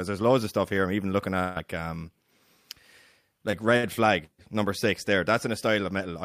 there's loads of stuff here. I'm even looking at like um, like Red Flag number six. There, that's in a style of metal I